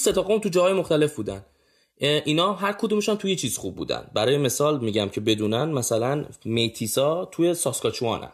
سه تا قوم تو جاهای مختلف بودن اینا هر کدومشان توی چیز خوب بودن برای مثال میگم که بدونن مثلا میتیسا توی ساسکاچوانن